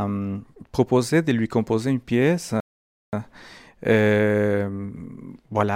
hum, proposé de lui composer une pièce euh, voilà,